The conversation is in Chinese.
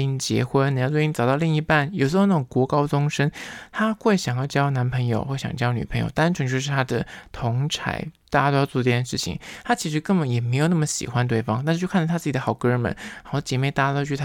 近结婚，人家最近找到另一半，有时候那种国高中生，他会想要交男朋友或想交女朋友，单纯就是他的同才大家都要做这件事情，他其实根本也没有那么喜欢对方，但是就看着他自己的好哥们、好姐妹，大家都去谈